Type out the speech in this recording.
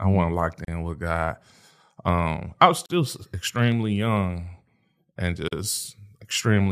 I wasn't locked in with God. Um, I was still extremely young and just extremely